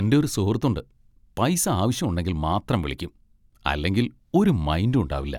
എൻ്റെ ഒരു സുഹൃത്ത് ഉണ്ട്, പൈസ ആവശ്യം ഉണ്ടെങ്കിൽ മാത്രം വിളിക്കും, അല്ലെങ്കിൽ ഒരു മൈൻഡും ഉണ്ടാവില്ല.